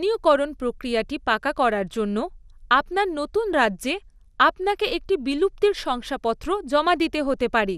স্থানীয়করণ প্রক্রিয়াটি পাকা করার জন্য আপনার নতুন রাজ্যে আপনাকে একটি বিলুপ্তির শংসাপত্র জমা দিতে হতে পারে।